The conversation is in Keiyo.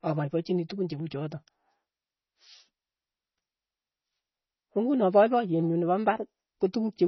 apaipachinii tukun che uchotok, ko ng'uno paipayeet nyuu nepo imbar ko tukuk che